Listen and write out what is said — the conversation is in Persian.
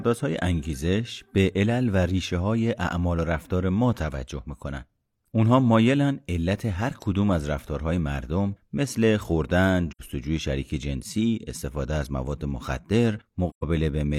های انگیزش به علل و ریشه های اعمال و رفتار ما توجه میکنن. اونها مایلن علت هر کدوم از رفتارهای مردم مثل خوردن، جستجوی شریک جنسی، استفاده از مواد مخدر، مقابله به